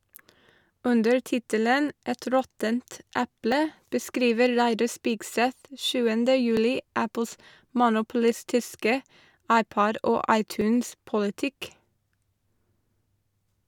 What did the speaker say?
Under tittelen «Et råttent eple» beskriver Reidar Spigseth 7. juli Apples monopolistiske iPod- og iTunes-politikk.